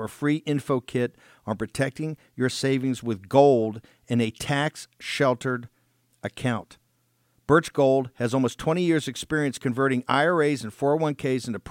a free info kit on protecting your savings with gold in a tax sheltered account. Birch Gold has almost 20 years' experience converting IRAs and 401ks into